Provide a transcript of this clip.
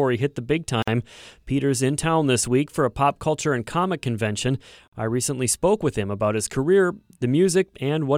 he hit the big time. Peter's in town this week for a pop culture and comic convention. I recently spoke with him about his career, the music, and what